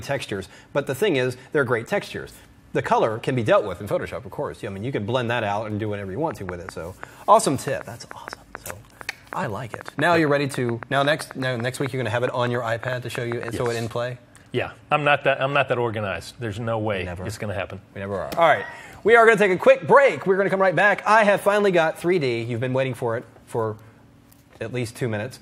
textures. But the thing is, they're great textures the color can be dealt with in Photoshop, of course. I mean, you can blend that out and do whatever you want to with it. So awesome tip. That's awesome. So I like it. Now yeah. you're ready to, now next now next week you're going to have it on your iPad to show you yes. so it in play? Yeah, I'm not that I'm not that organized. There's no way never, it's going to happen. We never are. All right. We are going to take a quick break. We're going to come right back. I have finally got 3D. You've been waiting for it for at least 2 minutes.